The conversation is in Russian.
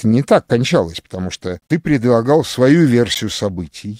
не так кончалось, потому что ты предлагал свою версию событий,